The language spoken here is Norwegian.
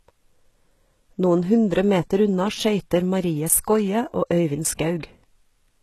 Noen hundre meter unna skøyter Marie Skoie og Øyvind Skaug.